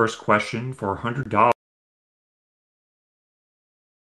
First question for $100.